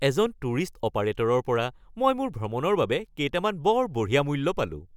এজন টুৰিষ্ট অপাৰেটৰৰ পৰা মই মোৰ ভ্ৰমণৰ বাবে কেইটামান বৰ বঢ়িয়া মূল্য পালোঁ